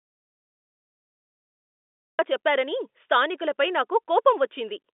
చెప్పారని స్థానికులపై నాకు కోపం వచ్చింది.